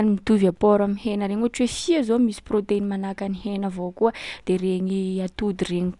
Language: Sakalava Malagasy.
mitovy apport am'hena reny ohatra hoe fia zao misy proteiny manahaka ny hena avao koa, de regny atody reny